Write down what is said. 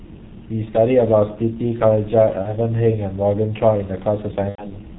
We studied about Siti Khalijah Ivan Heng and Morgan Chua in The class assignment